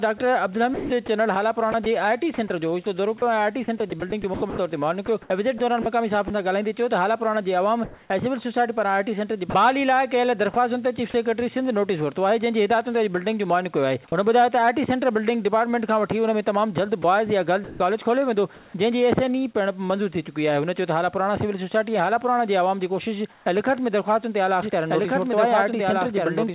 doctor Abdul Hamid चनल हाला पुराना जे आई टी सेंटर जो तो दौरो आई टी सेंटर की बिल्डिंग की मुकम्मल तौर पर मुआनो कयो विजिट दौरान मक़ामी साफ से ॻाल्हाईंदे चयो हाला पुराना के आवाम ए सिविल सोसायटी पर आई टी सेंटर की बहाली लाइ कल दरख़्वास्तुनि चीफ सेक्रेटरी सिंध नोटिस वरतो है जैसे हिदायतों से बिल्डिंग जो मुआनो कयो आहे हुन ॿुधायो I T centre building department का वही हुन तमाम जल्द बॉयज़ या गर्ल्स कॉलेज खोलियो वो जैसे एस एन ई पे मंज़ूर थी चुकी है उन्होंने हाला पुराना सिविल सोसायटी हाला पुराना के आवाम की कोशिश लिखत में दरख़्वास्तुनि आला अख़्तियार नोटिस वरतो है आई टी सेंटर की बिल्डिंग पंद्रह